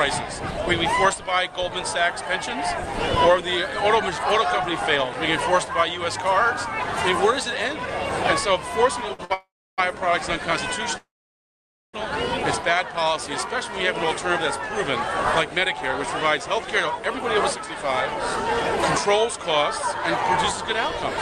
crisis? We are be forced to buy Goldman Sachs pensions, or the auto, auto company fails. We are be forced to buy U.S. cars. I mean, where does it end? And so forcing people to buy a product is unconstitutional. It's bad policy, especially when you have an alternative that's proven, like Medicare, which provides health care to everybody over 65, controls costs, and produces good outcomes.